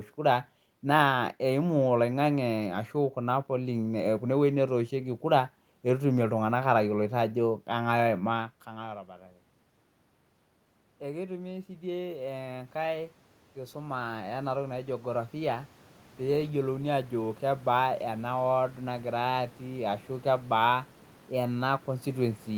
kuraa, naa eimu oloing'ang'e ashu kuna poling',kuna wejitin natoosheki kuraa, peetum ltungana atayiolo aajo enga'e oima kang'ae otabarare. Eketumi sii deii enkae nkisuma enatoki naji jiografia pee eyiolouni aajo kebaa ena wood nagirai atii, ashu kebaa ena constituency